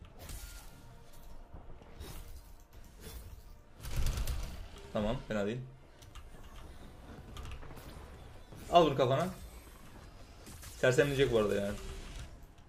Tamam fena değil. Al bunu kafana. Sersemleyecek bu arada yani.